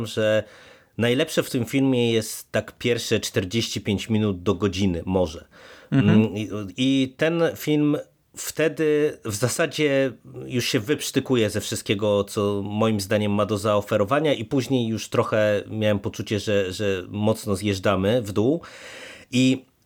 że najlepsze w tym filmie jest tak pierwsze 45 minut do godziny może. Mhm. Mm, I ten film wtedy w zasadzie już się wyprztykuje ze wszystkiego, co moim zdaniem ma do zaoferowania i później już trochę miałem poczucie, że, że mocno zjeżdżamy w dół. I